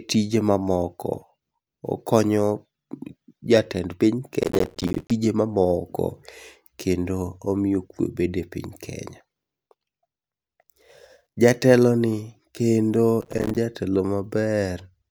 tije ma moko okonyo jatend piny Kenya tiyo tije ma moko kendo omiyo kwe bedo e piny Kenya . Jatelo ni kendo en jatelo maber